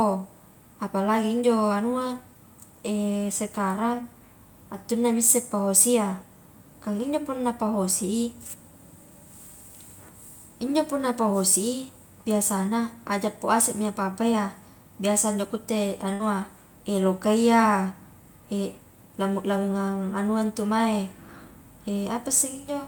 apalagi injo anua, sekarang hattunnami isse pahosia, kan injo punna pahosi i, injo punna pahosi i biasana ajappo asemi apa-apayya biasa injo kutte anua, lokayya, lamo-lamongan anua ntu mae, apa seng injo